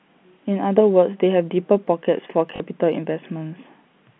in other words they have deeper pockets for capital investments